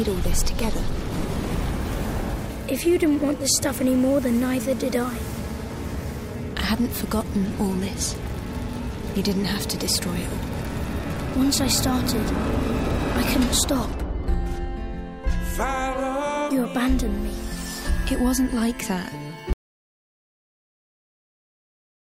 all this together. If you didn't want this stuff anymore, then neither did I. I hadn't forgotten all this. You didn't have to destroy it all. Once I started, I couldn't stop me. It wasn't like that.